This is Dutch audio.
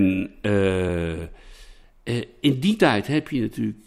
eh, eh, in die tijd heb je natuurlijk